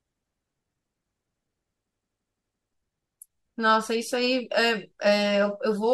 Nossa, isso aí, é, é, eu, eu vou